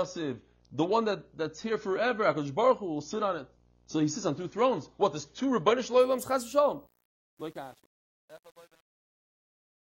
Yasiv, the one that, that's here forever, Akash Baruch Hu will sit on it. So he sits on two thrones. What? There's two Rabbanish Loilams Chas V'Shalom. Like Asher, Echel loy David. The second